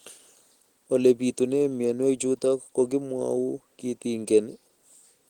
Ole pitune mionwek chutok ko kimwau kitig'�n